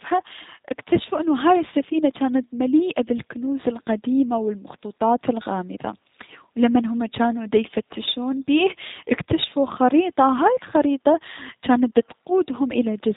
اكتشفو انو هاي السفينة جانت مليئة بالكنوز القديمة و المخطوطات الغامظة، و لمن هم جانوا ديفتشون بيه اكتشفو خريطة هاي الخريطة جانت دتقودهم الى